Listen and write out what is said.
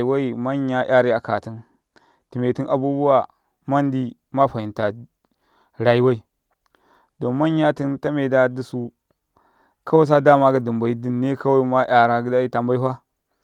ai manya 'yari aka tum, tumetum dusu kawia sadama kadumƃai dumne kawai ma 'yara gidai tamƃaifa